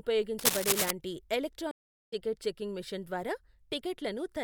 ఉపయోగించబడే లాంటి electronic ticket checking machine ద్వారా టిక్కెట్లను